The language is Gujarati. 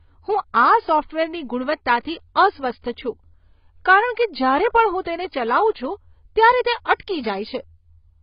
હું આ સોફ્ટવેરની ગુણવત્તાથી અસ્વસ્થ છું કારણ કે જ્યારે પણ હું તેને ચલાવું છું, ત્યારે તે અટકી જાય છે.